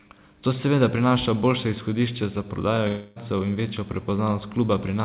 To seveda prinaša boljše izhodišče za prodajo igralcev in večjo prepoznavnost kluba pri